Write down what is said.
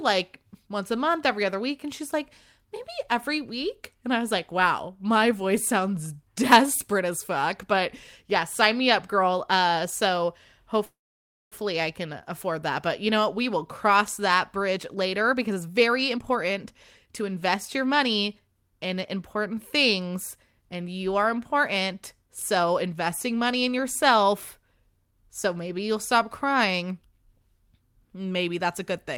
like once a month, every other week. And she's like, maybe every week. And I was like, wow, my voice sounds desperate as fuck. But yeah, sign me up, girl. Uh, so hopefully I can afford that. But you know what? We will cross that bridge later because it's very important to invest your money in important things, and you are important. So investing money in yourself. So maybe you'll stop crying maybe that's a good thing.